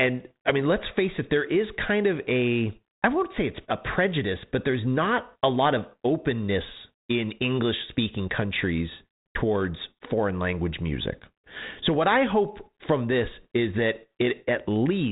And I mean, let's face it, there is kind of a I won't say it's a prejudice, but there's not a lot of openness in English speaking countries towards foreign language music. So, what I hope from this is that it at least